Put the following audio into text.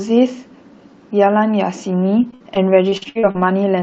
Rosyth Jalan Yasin and Registry of Moneylenders